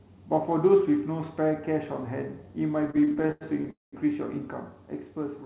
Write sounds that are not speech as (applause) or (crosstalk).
but for those with no spare cash on hand it might be best to increase your income experts (unintelligible)